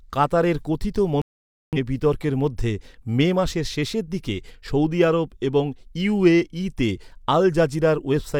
কাতারের কথিত বিতর্কের মধ্যে, মে মাসের শেষের দিকে সৌদি আরব এবং ইউ এ ইতে আল জাজিরার ওয়েবসাইটটি